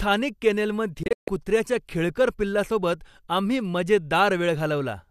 स्थानिक केनेलमध्ये कुत्र्याच्या खेळकर पिल्लासोबत आम्ही मजेदार वेळ घालवला.